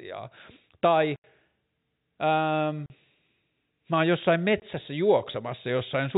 asiaa. Tai ähm, mä oon jossain metsässä juoksemassa, jossain